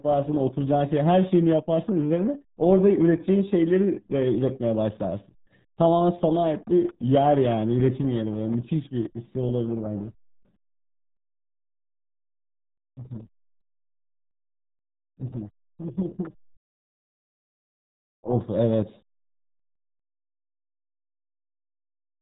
yaparsın, oturacağın şey, her şeyini yaparsın üzerine. Orada üreteceğin şeyleri de üretmeye başlarsın. Tamamen sana ait bir yer yani, üretim yeri böyle. Müthiş bir hissi olabilir bence. Of evet.